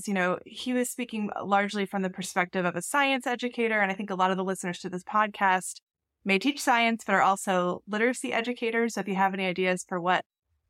You know, he was speaking largely from the perspective of a science educator. And I think a lot of the listeners to this podcast may teach science, but are also literacy educators. So if you have any ideas for what